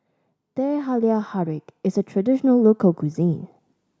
Teh Halia Tarik is a traditional local cuisine